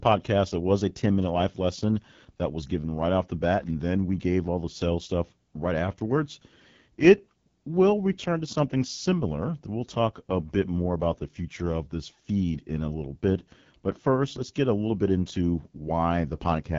podcast that was a 10 minute life lesson that was given right off the bat, and then we gave all the sales stuff right afterwards. It will return to something similar. We'll talk a bit more about the future of this feed in a little bit. But first, let's get a little bit into why the podcast,